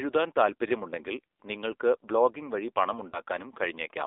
എഴുതാൻ താൽപ്പര്യമുണ്ടെങ്കിൽ, നിങ്ങൾക്ക് ബ്ലോഗിംഗ് വഴി പണമുണ്ടാക്കാനും കഴിഞ്ഞേക്കും.